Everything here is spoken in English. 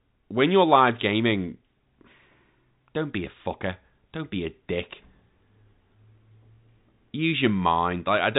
when you're live gaming, don't be a fucker. Don't be a dick use your mind. Like, I don't